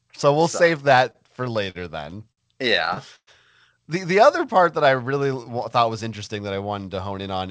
So we'll so. save that for later then. Yeah. The the other part that I really w- thought was interesting that I wanted to hone in on